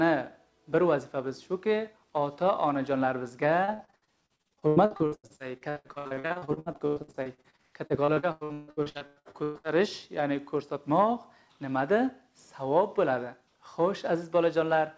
bir vazifamiz shuki ota onajonlarimizga hurmat ko'rsatsak kattakonlarga hurmat ko'rsatsak kattakonlarga hurmat ko'rsatish ya'ni ko'rsatmoq nimada savob bo'ladi xo'sh aziz bolajonlar